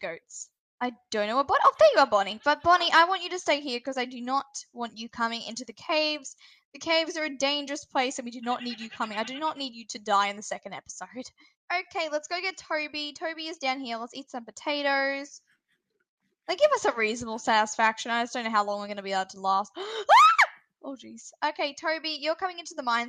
goats. I don't know what Bonnie. Oh, there you are, Bonnie. But Bonnie, I want you to stay here because I do not want you coming into the caves. The caves are a dangerous place and we do not need you coming. I do not need you to die in the second episode. Okay, let's go get Toby. Toby is down here. Let's eat some potatoes. Like give us a reasonable satisfaction. I just don't know how long we're going to be able to last. Ah! Oh, jeez. Okay, Toby, you're coming into the mines